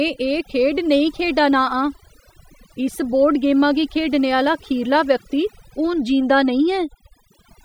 एह् खेढ नेईं खेढा ना आं। इस बोर्ड गेमा गी खेढने आह्‌ला खीरला व्यक्ति हून जींदा नेईं ऐ।